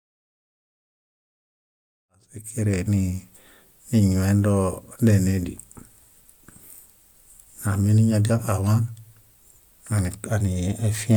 niñarelo baɭio niśaas ékerẽhe niñuyendo dénedii. Aminiñadial aḃaan ani- aniiefiẽe,